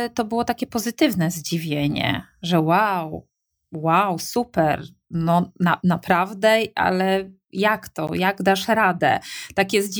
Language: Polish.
to było takie pozytywne zdziwienie, że wow, wow, super, no na, naprawdę, ale jak to, jak dasz radę? Takie